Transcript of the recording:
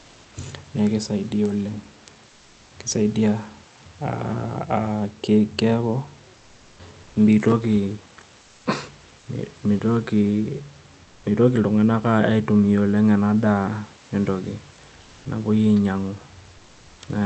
naa keisaidia oleng', naa keisaidia keaku meitoki iltung'ana aitumia oleng' ena daa entoki napuoi ainyang'u,